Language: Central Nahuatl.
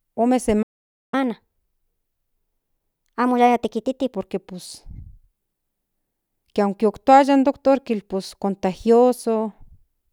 ome semana amo oyiya tekititi por que pus ke aunque otoaya in doctor pues contagiosa